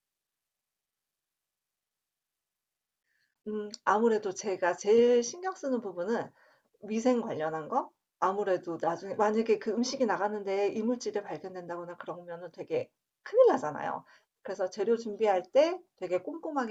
음 아무래도 제가 제일 신경 쓰는 부분은 위생 관련한 거? 아무래도 나중에 만약에 그 음식이 나가는데 이물질이 발견된다거나 그러면은 되게 큰일 나잖아요. 그래서 재료 준비할 때 되게 꼼꼼하게